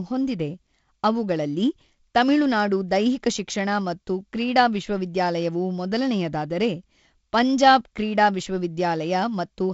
ಹೊಂದಿದೆ, ಅವುಗಳಲ್ಲಿ ತಮಿಳುನಾಡು ದೈಹಿಕ ಶಿಕ್ಷಣ ಮತ್ತು ಕ್ರೀಡಾ ವಿಶ್ವವಿದ್ಯಾಲಯವು ಮೊದಲನೆಯದಾದರೆ, ಪಂಜಾಬ್ ಕ್ರೀಡಾ ವಿಶ್ವವಿದ್ಯಾಲಯ ಮತ್ತು